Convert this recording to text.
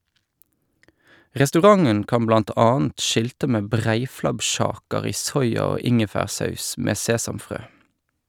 Restauranten kan blant annet skilte med breiflabbkjaker i soya- og ingefærsaus med sesamfrø.